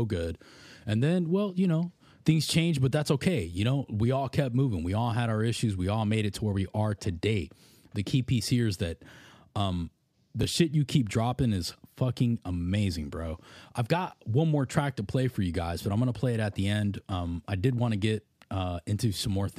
good. And then, well, you know, things change, but that's okay. You know, we all kept moving. We all had our issues. We all made it to where we are today. The key piece here is that um, the shit you keep dropping is fucking amazing, bro. I've got one more track to play for you guys, but I'm gonna play it at the end. Um, I did want to get uh, into some more